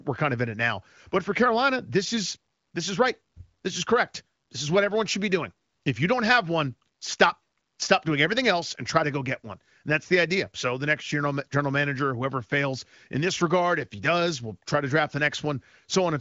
we're kind of in it now but for Carolina this is this is right this is correct this is what everyone should be doing if you don't have one, stop stop doing everything else and try to go get one. And that's the idea. So the next general, general manager, whoever fails in this regard, if he does, we'll try to draft the next one, so on and